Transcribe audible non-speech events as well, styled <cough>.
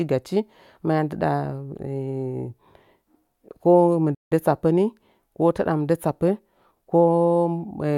gadchi manya ndɨda <hesitation> ko mɨndə tsapə ni ko tɨɗa mɨndə tsapə ko <hesitation>